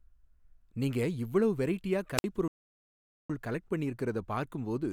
நீங்க இவ்ளோ வெரைட்டியா கலைபொருள் கலெக்ட் பண்ணியிருக்கிறத பார்க்கும் போது